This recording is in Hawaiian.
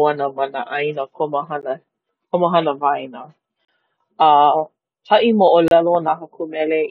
ana ma nā ʻāina komohana, komohana waena. A haʻi moʻolelo nā haku mele